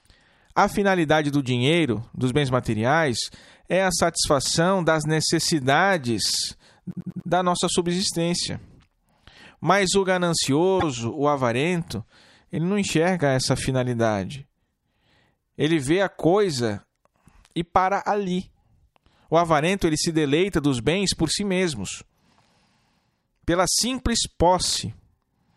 A finalidade do dinheiro, dos bens materiais, é a satisfação das necessidades da nossa subsistência. Mas o ganancioso, o avarento, ele não enxerga essa finalidade. Ele vê a coisa e para ali o avarento ele se deleita dos bens por si mesmos, pela simples posse,